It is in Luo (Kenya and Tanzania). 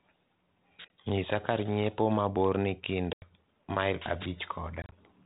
nyisa kar nyiepo ma bor ni kind mail abich koda